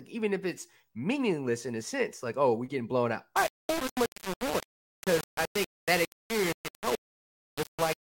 like even if it's meaningless in a sense, like, oh, we're getting blown out. All right, pull as much as you want. Cause I think that experience can help you. Just like